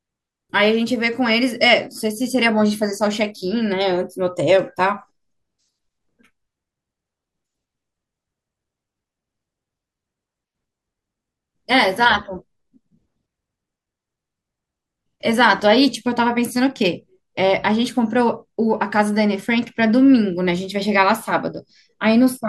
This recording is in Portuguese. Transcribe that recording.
Aí a gente vê com eles. É, não sei se seria bom a gente fazer só o check-in, né? Antes no hotel e tal. É, exato. Exato. Aí, tipo, eu tava pensando o quê? É, a gente comprou o- a casa da Anne Frank pra domingo, né? A gente vai chegar lá sábado. Aí no